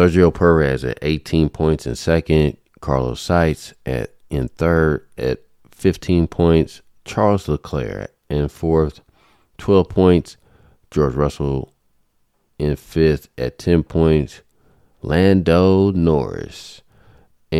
Sergio Perez at 18 points in second. Carlos Sainz at in third at 15 points. Charles Leclerc in fourth, 12 points. George Russell in fifth at 10 points. Lando Norris